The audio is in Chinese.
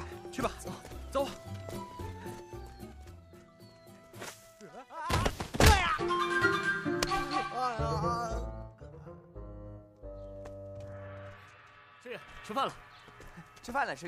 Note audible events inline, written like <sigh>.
去吧，走走。师 <laughs> 爷，吃饭了，吃饭了，吃